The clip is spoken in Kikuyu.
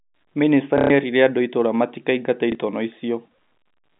Mĩnĩsta erire andũ a itũra matikaigate itono icio